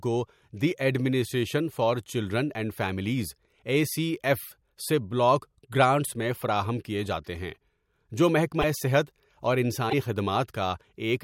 کو دی administration for children and families A C F سے بلاک گرانٹس میں فراہم کیے جاتے ہیں، جو محکمہ صحت اور انسانی خدمات کا ایک